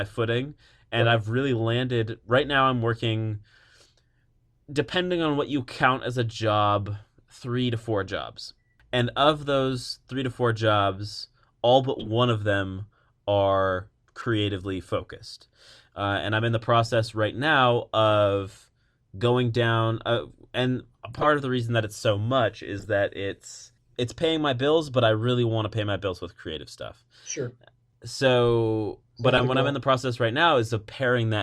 footing and i've really landed right now i'm working depending on what you count as a job three to four jobs and of those three to four jobs all but one of them are creatively focused uh, and i'm in the process right now of going down uh, and part of the reason that it's so much is that it's it's paying my bills but i really want to pay my bills with creative stuff sure so but I'm, what I'm in the process right now is of paring